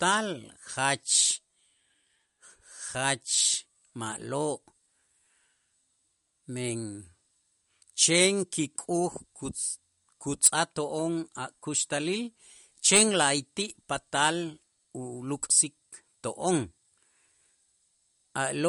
jach jach ma'lo' men chen kik'uj kutz kutz'ajto'on a' kuxtalil chen la'ayti' patal uluk'sik to'on, a'lo'